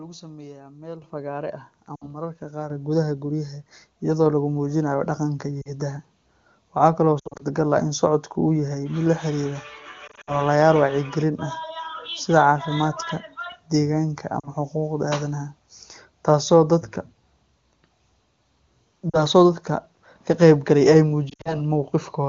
lagu sameeyaa meel fagaare ah ama mararka qaar gudaha guryaha iyadoo lagu muujinayo dhaqanka iyo hidaha. Waxaa kale oo suurtagal ah in socodku uu yahay mid la xiriira ololayaal wacyigelin ah sida caafimaadka, deegaanka ama xuquuqda aadanaha, taas oo dadka ka qaybgalaya ay muujinayaan mowqifkooda